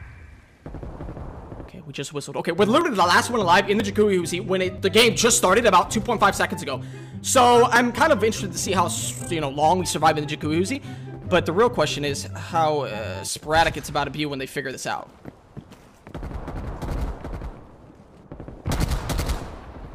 Okay, we just whistled. Okay, we're literally the last one alive in the Jacuzzi when it, the game just started about 2.5 seconds ago. So I'm kind of interested to see how you know long we survive in the Jacuzzi. But the real question is how uh, sporadic it's about to be when they figure this out.